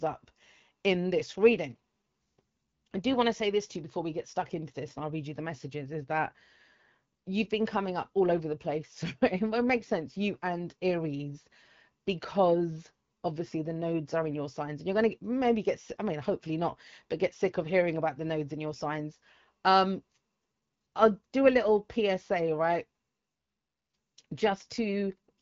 up in this reading. I do want to say this to you before we get stuck into this, and I'll read you the messages, is that you've been coming up all over the place. it makes sense, you and Aries, because obviously the nodes are in your signs and you're going to maybe get i mean hopefully not but get sick of hearing about the nodes in your signs um, I'll do a little PSA, right? Just to,